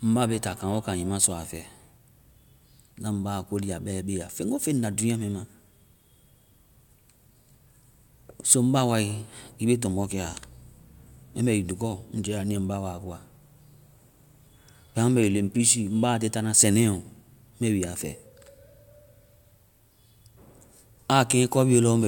ŋ ba be ta kaŋgokaŋ hiŋi ma sɔ a fɛ. Na ŋ ba a ko lia bɛ a bea feŋgofeŋ la dunya mɛ ma. so ŋ ba wae, mbe tɔmbɔ kɛa. Ŋ bɛ wi dukɔ, ŋ jɛya niiɛ ŋ ba wa koa. Táai mu ŋ bɛ leŋpiisi, ŋ ba a tiie ta na sɛŋnɛɔ, me wi a fɛ. Aa kɛŋ kobiie lɔ ŋ bɛ